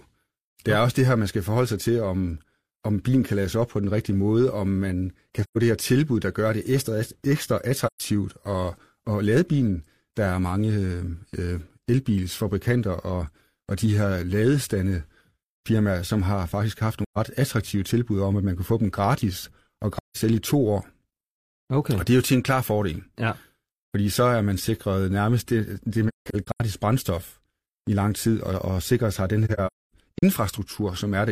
Det er også det her, man skal forholde sig til, om, om bilen kan lades op på den rigtige måde, om man kan det her tilbud, der gør det ekstra, ekstra attraktivt at, at lade bilen. Der er mange øh, øh elbilsfabrikanter og, og de her ladestande firmaer, som har faktisk haft ret attraktive tilbud om, at man kan få dem gratis, og selv i to år. Okay. Og det er jo til en klar fordel. Ja. Fordi så er man sikret nærmest det, det man kan kalde gratis brændstof i lang tid, og, og sikrer sig den her infrastruktur, som er